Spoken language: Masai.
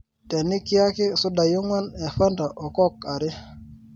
tenikiaki sudai onguan e fanta o coke aare